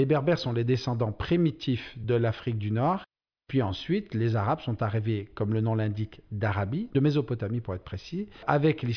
Berbères sont les descendants primitifs de l'Afrique du Nord puis ensuite, les Arabes sont arrivés, comme le nom l'indique, d'Arabie, de Mésopotamie pour être précis, avec